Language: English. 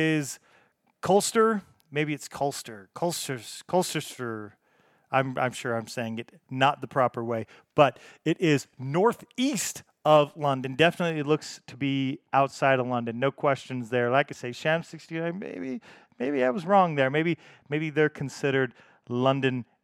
is Colster. Maybe it's Colster. colchester Colchester. I'm, I'm sure I'm saying it not the proper way, but it is northeast of London. Definitely looks to be outside of London. No questions there. Like I say, Sham 69, maybe, maybe I was wrong there. Maybe, maybe they're considered London